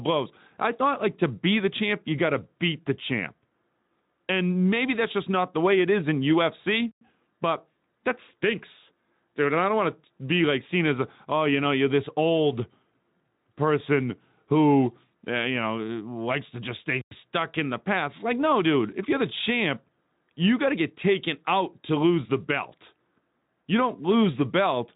blows. I thought, like, to be the champ, you got to beat the champ. And maybe that's just not the way it is in UFC, but that stinks dude. And I don't want to be like seen as, a, oh, you know, you're this old person who uh, you know likes to just stay stuck in the past. It's like, no, dude, if you're the champ, you got to get taken out to lose the belt. You don't lose the belt